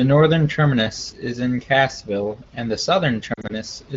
northern terminus is in Cassville and the southern terminus is